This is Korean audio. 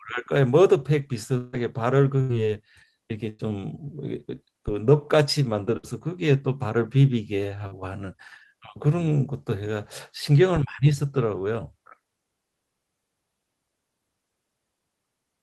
뭐랄까요 머드팩 비슷하게 발을 거기에 이렇게 좀그 넙같이 만들어서 거기에 또 발을 비비게 하고 하는 그런 것도 해가 신경을 많이 썼더라고요.